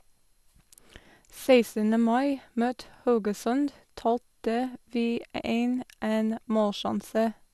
16. mai mot Haugesund talte vi 1 - én - målsjanse.